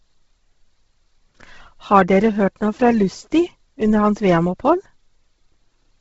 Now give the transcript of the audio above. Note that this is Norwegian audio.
- Har dere hørt noe fra Lustü under hans VM-opphold?